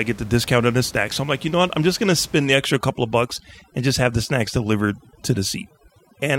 get the discount on the snacks. So I'm like, you know what? I'm just gonna spend the extra couple of bucks and just have the snacks delivered to the seat. And